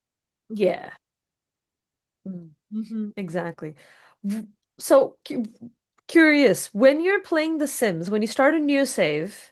Yeah. Mm-hmm. Exactly. W- So cu curious, when you're playing The Sims, when you start a new save,